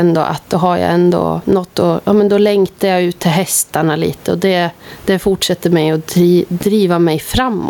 ändå att då har jag ändå något och ja men då längtar jag ut till hästarna lite och det, det fortsätter mig att dri, driva mig framåt